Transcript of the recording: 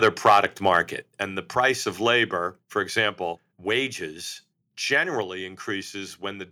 product market, and the price of labor, for example, wages, generally increases when the